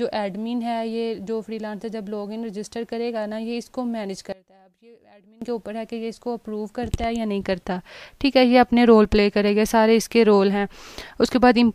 جو ایڈمن ہے یہ جو فری لانسر جب لاگ ان رجسٹر کرے گا نا یہ اس کو مینیج کرتا ہے اب یہ ایڈمن کے اوپر ہے کہ یہ اس کو اپروو کرتا ہے یا نہیں کرتا ٹھیک ہے یہ اپنے رول پلے کرے گا سارے اس کے رول ہیں اس کے بعد